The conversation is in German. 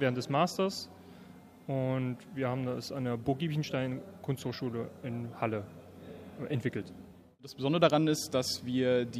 während des Masters. Und wir haben das an der Burg Giebichenstein Kunsthochschule in Halle entwickelt. Das Besondere daran ist, dass wir die